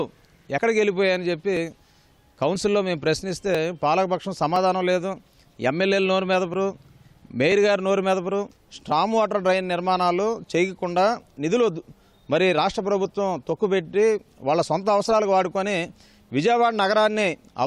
ఎక్కడికి వెళ్ళిపోయాయని చెప్పి కౌన్సిల్లో మేము ప్రశ్నిస్తే పాలకపక్షం సమాధానం లేదు ఎమ్మెల్యేలు నోరు మెదపరు మేయర్ గారు నోరు మెదపరు స్ట్రామ్ వాటర్ డ్రైన్ నిర్మాణాలు చేయకుండా నిధులు మరి రాష్ట్ర ప్రభుత్వం తొక్కుపెట్టి వాళ్ళ సొంత అవసరాలకు వాడుకొని విజయవాడ నగరాన్ని